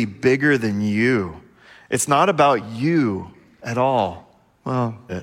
bigger than you. It's not about you at all. Well, bit.